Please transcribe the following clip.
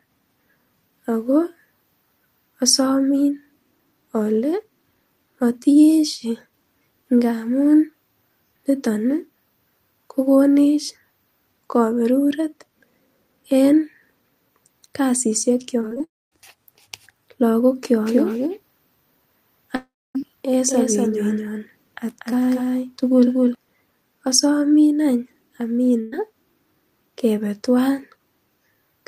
akoo asomin alee motiesie ngamun niton kokonech kaberuret en kasisiekyok. lagokyok en sobenyon atkai tugul asomin any Amina kebee tuwan